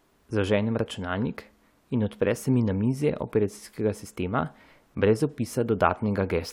Zaženem računalnik in odpre se mi namizje operacijskega sistema brez vpisa dodatnega